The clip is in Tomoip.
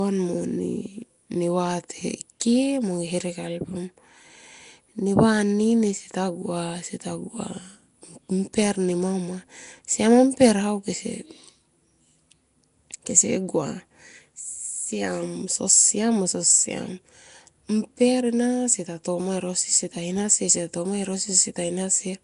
mone neva te ke mo herekalpum. Neva ni seta gua mper nemama siam mam mper how kese, kese gua siam so siam mo so siam mper ena seta tomae e rosi seta in hasier seta tomae erosi seta in hasier